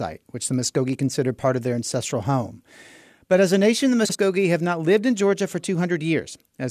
site, which the Muscogee consider part of their ancestral home. But as a nation, the Muscogee have not lived in Georgia for 200 years, as